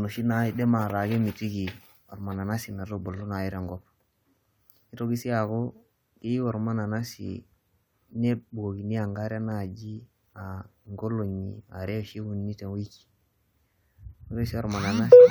meenoshi naaidim ataa metubuku tiatua enkop Nitoki sii aaku eyieu olmananasi nebulokini enkare ingolongi uni anaa are tewiki Ore oshi olmananasi